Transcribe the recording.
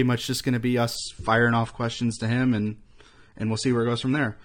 much just going to be us firing off questions to him, and and we'll see where it goes from there.